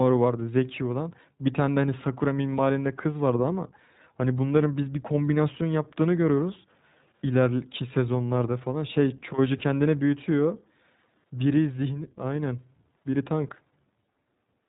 vardı zeki olan. Bir tane de hani Sakura minvalinde kız vardı ama hani bunların biz bir kombinasyon yaptığını görüyoruz. İleriki sezonlarda falan. Şey Shoji kendini büyütüyor. Biri zihin aynen. Biri tank.